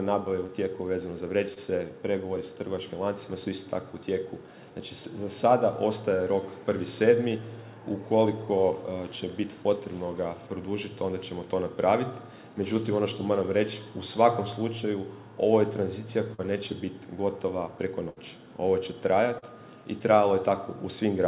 nabave u tijeku vezano za vrećice, pregovori sa trgovačkim lancima su isto tako u tijeku. Znači, za sada ostaje rok prvi sedmi, ukoliko e, će biti potrebno ga produžiti, onda ćemo to napraviti. Međutim, ono što moram reći, u svakom slučaju ovo je tranzicija koja neće biti gotova preko noći. Ovo će trajati i trajalo je tako u svim